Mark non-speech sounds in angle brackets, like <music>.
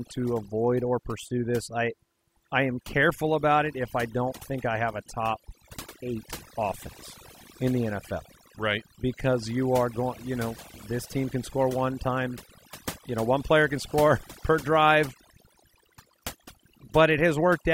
to avoid or pursue this. I I am careful about it if I don't think I have a top 8 offense in the NFL. Right. Because you are going, you know, this team can score one time, you know, one player can score <laughs> per drive but it has worked